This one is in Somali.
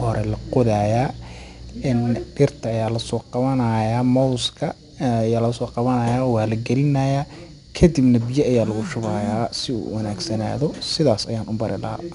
hore la qodayaa, dhirta ayaa lasoo qawanayaa moowska ayaa lasoo qawanayaa waa la galinayaa kadibn biya ayaa lagu shubayaa si uu u wanaag sanaado ,sidaas ayaan u bari lahaa.